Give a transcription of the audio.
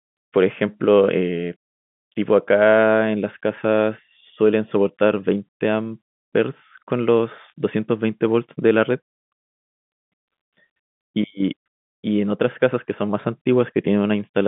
Por ejemplo, eh, tipo acá en las casas suelen soportar 20 amperes con los 220 volts de la red. Y, y en otras casas que son más antiguas, que tienen una